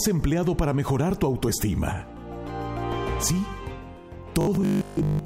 has empleado para mejorar tu autoestima. Sí, todo el tiempo